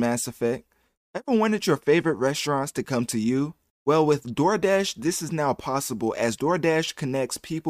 Mass Effect. Ever wanted your favorite restaurants to come to you? Well, with DoorDash, this is now possible as DoorDash connects people